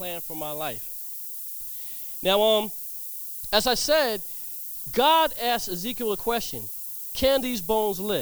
plan for my life. Now, um, as I said, God asked Ezekiel a question Can these bones live?